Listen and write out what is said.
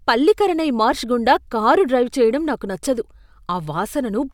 Pallikaranai marsh గుండా car drive చెయ్యడం నాకు నచ్చదు, ఆ వాసనను